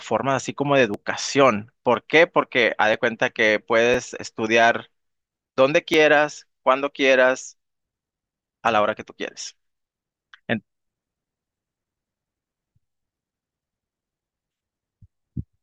plataforma así como de educación. ¿Por qué? Porque haz de cuenta que puedes estudiar donde quieras, cuando quieras a la hora que tú quieres. En-